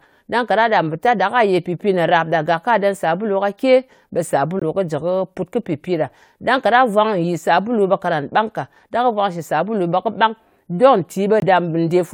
Ɗang kaɗa ɗap vutat ɗà, ka yè pɨpi nè rap ɗa, ka ɗen sabulu kake, ɓe sàbulu kɨ jɨ kɨ pùt kɨ pɨpi ɗa. Ɗang ka ɗa vwang nyì sabulu ɓe karab ɓang ka. Ɗa vwang shɨ sabulu ɓe kɨ ɓang. Dok ntì ɓe nda nde